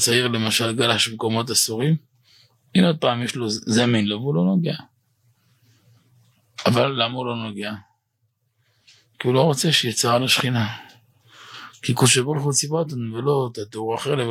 צעיר למשל גלש במקומות אסורים, הנה עוד פעם יש לו זמן לו והוא לא נוגע. אבל למה הוא לא נוגע? כי הוא לא רוצה שיצא על השכינה. כי קודשי ברוך הוא ציוותנו ולא תתורו אחרי